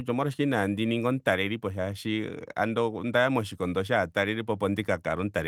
kutya omolwashike inaandi ninga omutalelipo molwaashoka andola ondaya moshikondo shaatalelipo opo ndi ka kale omutalelipo.